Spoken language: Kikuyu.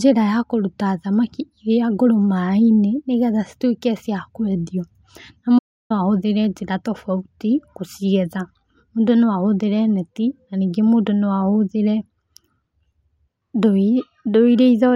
njĩra ya kũruta thamaki iria ngũrũ maĩ-inĩ, nĩgetha cituĩke cia kwendio. Na ahũthĩre njĩra tofauti kũcigetha. Mũndũ no ahũthĩre neti, na ningĩ mũndũ no ahũthĩre, ndoo iri ndoo iria